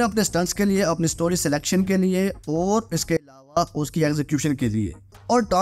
है अपने स्टंट्स के लिए अपनी स्टोरी सिलेक्शन के लिए और इसके उसकी एग्जीक्यूशन के लिए और टॉम